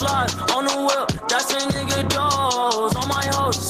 on the whip, that's a nigga dose On my hoes,